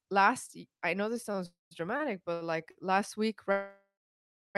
last i know this sounds dramatic but like last week right